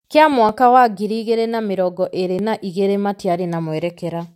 kĩa mwaka wa ngiri igĩrĩ na mĩrongo ĩrĩ na igĩrĩ matiarĩ na mwerekera.